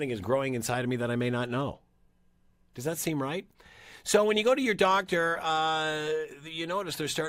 is growing inside of me that I may not know. Does that seem right? So when you go to your doctor, uh, you notice they're starting